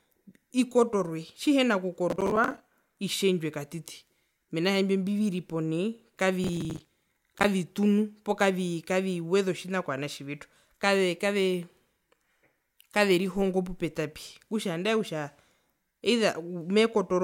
ikotoorwe poo tjihina kukotoorwa itjendjwe katiti mena rokutja imbio mbiviripo nai kavii kavitunu poo kavi kavi weza otjina kovanatje vetu kave kave kaverihongo pupetapi okutja nandaekutja either mekotoora